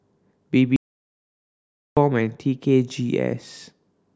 B B Procom and T K G S